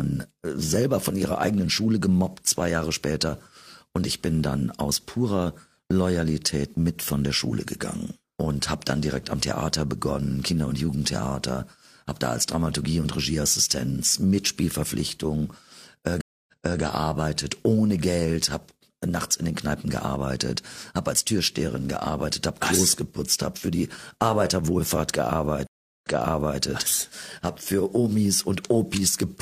dann äh, selber von ihrer eigenen Schule gemobbt, zwei Jahre später. Und ich bin dann aus purer Loyalität mit von der Schule gegangen und habe dann direkt am Theater begonnen, Kinder- und Jugendtheater, habe da als Dramaturgie- und Regieassistenz mit Spielverpflichtung äh, gearbeitet, ohne Geld, habe nachts in den Kneipen gearbeitet, habe als Türsteherin gearbeitet, habe Klos geputzt, habe für die Arbeiterwohlfahrt gearbeitet, habe für Omis und Opis